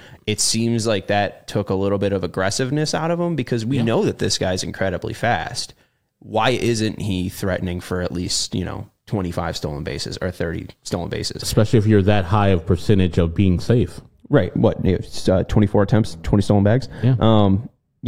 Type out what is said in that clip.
It seems like that took a little bit of aggressiveness out of him because we yeah. know that this guy's incredibly fast. Why isn't he threatening for at least, you know, 25 stolen bases or 30 stolen bases? Especially if you're that high of percentage of being safe. Right. What? Uh, 24 attempts, 20 stolen bags. Yeah. Um,